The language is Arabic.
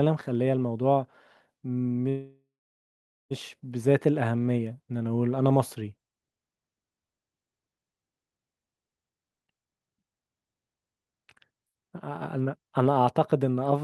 انا مخليه الموضوع مش بذات الأهمية إن أنا أقول أنا مصري أ- أ- أنا أنا أعتقد إن أفضل